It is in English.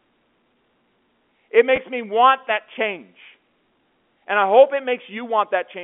It makes me want that change. And I hope it makes you want that